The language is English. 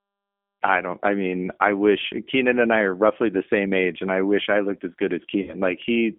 I don't. I mean, I wish Kenan and I are roughly the same age, and I wish I looked as good as Kenan. Like he,